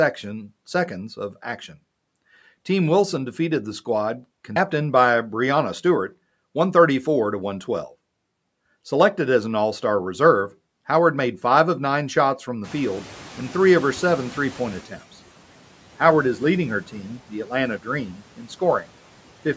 section, seconds of action. Team Wilson defeated the squad captained by Breanna Stewart 134 to 112. Selected as an All-Star reserve, Howard made 5 of 9 shots from the field and 3 of her 7 three-point attempts. Howard is leading her team, the Atlanta Dream, in scoring.